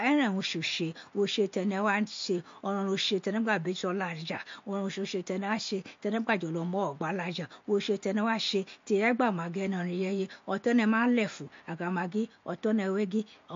eren e tse utse te̱ne̱ wa tse, oronrou utse tene wa gba bejuto oluja oronron utse tene a tse tene̱ wa gba mu ogho gbe olafa utse tene wa tse ti irefe gba ma gin ene oron ro̱n ireye oton ene̱ ma lefun aka ma gin oton ene we gin